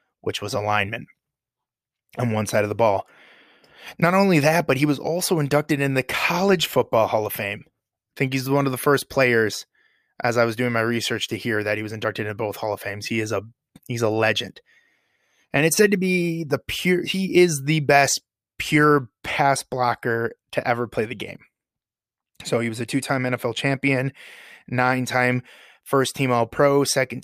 which was alignment on one side of the ball. Not only that, but he was also inducted in the College Football Hall of Fame. I think he's one of the first players, as I was doing my research, to hear that he was inducted in both Hall of Fames. He is a he's a legend, and it's said to be the pure. He is the best pure pass blocker to ever play the game. So he was a two time NFL champion, nine time first team All Pro, second